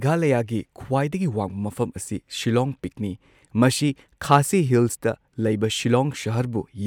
ꯃꯦꯘꯥꯂꯌꯥꯒꯤ ꯈ꯭ꯋꯥꯏꯗꯒꯤ ꯋꯥꯡꯕ ꯃꯐꯝ ꯑꯁꯤ ꯁꯤꯂꯣꯡ ꯄꯤꯛꯅꯤ꯫ ꯃꯁꯤ ꯈꯥꯁꯤ ꯍꯤꯜꯁꯇ ꯂꯩꯕ ꯁꯤꯂꯣꯡ ꯁꯍꯔꯕꯨ